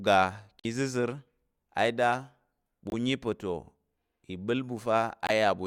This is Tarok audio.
ga ka̱ ìzəzər i da ɓu yi pa̱ toh ìɓəl ɓu fa ya ɓu